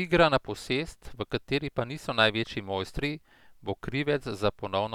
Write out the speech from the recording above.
Igra na posest, v kateri pa niso največji mojstri, bo krivec za ponovno